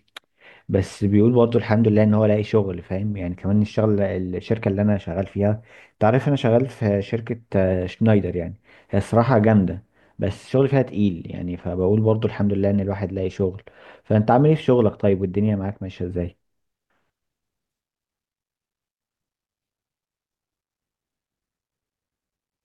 بس بيقول برضه الحمد لله ان هو لاقي شغل فاهم يعني كمان الشغل الشركة اللي انا شغال فيها انت عارف انا شغال في شركة آه، شنايدر يعني هي الصراحة جامدة بس الشغل فيها تقيل يعني فبقول برضه الحمد لله ان الواحد لاقي شغل فانت عامل ايه في شغلك طيب والدنيا معاك ماشية ازاي